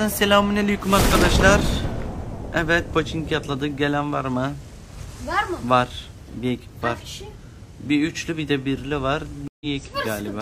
selamun aleyküm arkadaşlar. Evet poçinki atladık. Gelen var mı? Var mı? Var. Bir ekip var. Bir üçlü bir de birli var. Bir ekip Sıfır galiba.